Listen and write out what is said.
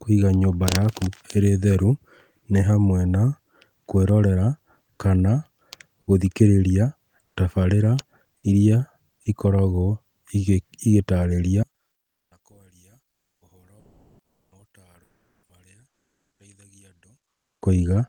kũiga nyũmba yaku ĩrĩtheru nĩ hamwe na, kũĩrorera kana gũthikĩrĩria tabarĩra iria ikoragwo ĩgĩtarĩria kana kwaria ũhoro wa motaro marĩa mateithagia andũ kũiga